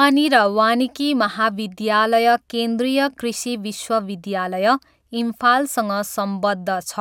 र वानिकी महाविद्यालय केन्द्रीय कृषि विश्वविद्यालय, इम्फालसँग सम्बद्ध छ।